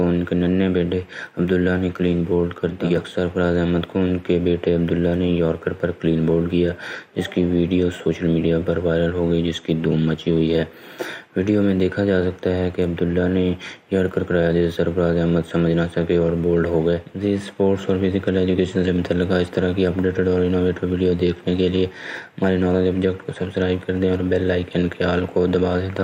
उनके नन्हे बेटे अब्दुल्ला ने क्लीन बोल्ड कर दिया सरफराज अहमद को उनके बेटे अब्दुल्ला ने यॉर्कर पर क्लीन बोल्ड किया जिसकी वीडियो सोशल मीडिया पर वायरल हो गई जिसकी धूम मची हुई है वीडियो में देखा जा सकता है कि अब्दुल्ला ने यह हरकत कराया जिसे सरफराज अहमद समझ ना सके और बोल्ड हो गए जी स्पोर्ट्स और फिजिकल एजुकेशन से मुतल इस तरह की अपडेटेड और इनोवेटिव वीडियो देखने के लिए हमारे नॉलेज ऑब्जेक्ट को सब्सक्राइब कर दें और बेल आइकन के आल को दबा दें